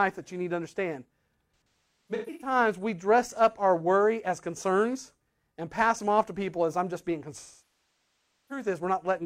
that you need to understand. Many times we dress up our worry as concerns and pass them off to people as I'm just being concerned. is, we're not letting